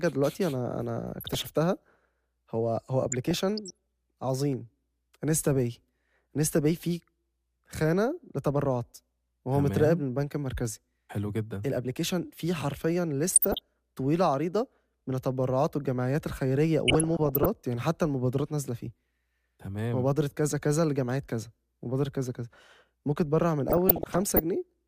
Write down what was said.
دلوقتي انا انا اكتشفتها هو هو ابلكيشن عظيم انستا باي انستا باي فيه خانه لتبرعات وهو متراقب من البنك المركزي حلو جدا الابلكيشن فيه حرفيا لسته طويله عريضه من التبرعات والجمعيات الخيريه والمبادرات يعني حتى المبادرات نازله فيه تمام مبادره كذا كذا لجمعيه كذا مبادره كذا كذا ممكن تبرع من اول 5 جنيه